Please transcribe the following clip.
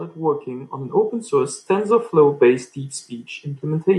working on an open source, TensorFlow-based DeepSpeech implementation.